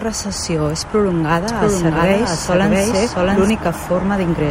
recessió és prolongada, els serveis solen ser l'única forma